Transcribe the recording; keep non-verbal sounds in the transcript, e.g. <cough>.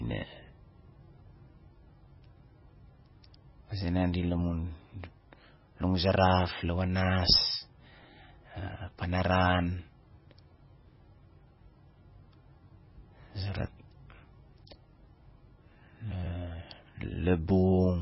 madina vaze nandi la mun languzaraf, lawanas <hesitation> panaran a zera <hesitation> labung